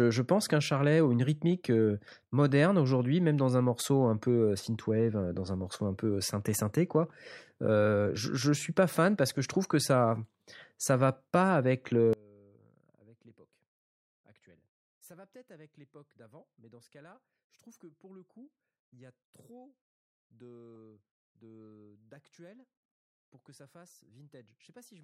Je, pense qu'un charlet ou une rythmique euh, moderne aujourd'hui, même dans un morceau un peu euh, synthwave, euh, dans un morceau un peu synthé-synthé, quoi, je ne suis pas fan parce que je trouve que ça ça va pas avec le avec l'époque actuelle. Ça va peut-être avec l'époque d'avant, mais dans ce cas-là, je trouve que pour le coup, il y a trop de d'actuel pour que ça fasse vintage. Je sais pas si je